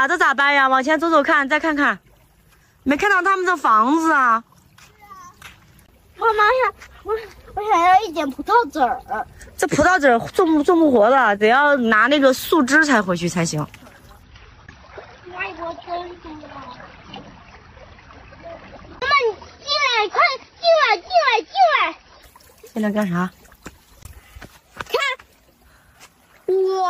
这咋办呀？往前走走看，再看看，没看到他们的房子啊。我妈想我，我想要一点葡萄籽儿。这葡萄籽儿种不种不活的，得要拿那个树枝才回去才行。外婆真多。妈妈，你进来，快进来，进来，进来。进来干啥？看，